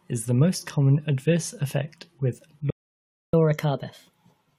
is the most common adverse effect with loracarbef.